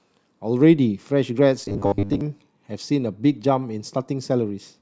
already fresh grads in computing have seen a big jump in starting salaries